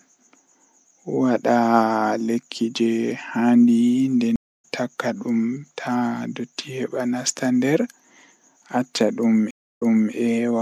wartan midon yara sappo e jwee sappo e